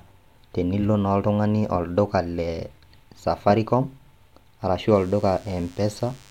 tenilo naa oltung'ani olduka le safarikom arashu olduka empesa,